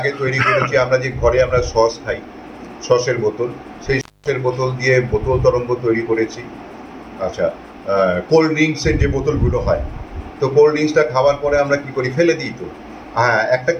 আগে তৈরি করেছি আমরা যে ঘরে আমরা সস খাই সসের বোতল সেই সসের বোতল দিয়ে বোতল তরঙ্গ তৈরি করেছি আচ্ছা কোল্ড ড্রিঙ্কসের যে বোতলগুলো হয় তো কোল্ড ড্রিঙ্কসটা খাওয়ার পরে আমরা কি করি ফেলে দিই তো হ্যাঁ একটা